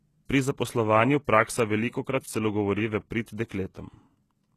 Pri zaposlovanju praksa velikokrat celo govori v prid dekletom.